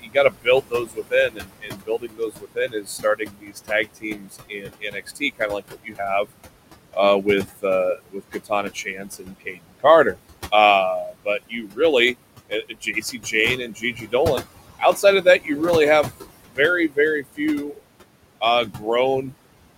you got to build those within, and and building those within is starting these tag teams in NXT, kind of like what you have uh, with uh, with Katana Chance and Kayden Carter. Uh, but you really, uh, eh, eh, Jacy Jayne and Gigi Dolan. Outside of that, you really have very very few uh, grown